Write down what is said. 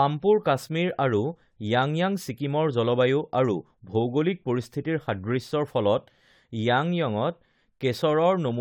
পাম্পোৰ কাশ্মীৰ আৰু য়াংয়াং ছিকিমৰ জলবায়ু আৰু ভৌগোলিক পৰিস্থিতিৰ সাদৃশ্যৰ ফলত য়াংয়ঙত কেশৰৰ